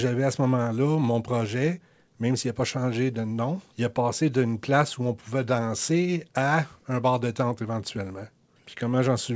j'avais à ce moment-là, mon projet, même s'il n'a pas changé de nom, il a passé d'une place où on pouvait danser à un bar de tente éventuellement. Puis comment j'en suis